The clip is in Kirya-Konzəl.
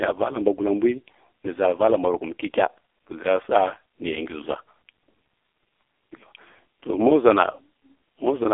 ya valla mbwa gulla mbwi nə həʒə halla mbwa və huni kikya həʒʒra sa nə ya ngi ʒwa, to ma ʒwa na